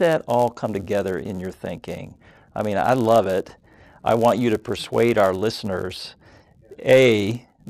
that all come together in your thinking? I mean, I love it. I want you to persuade our listeners, A,